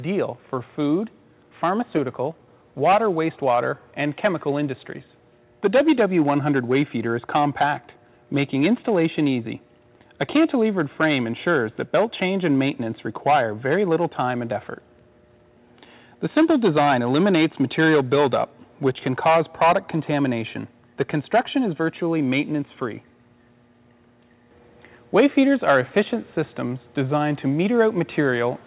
ideal for food, pharmaceutical, water wastewater, and chemical industries. The WW100 weighfeeder is compact, making installation easy. A cantilevered frame ensures that belt change and maintenance require very little time and effort. The simple design eliminates material buildup, which can cause product contamination. The construction is virtually maintenance-free. Weighfeeders are efficient systems designed to meter out material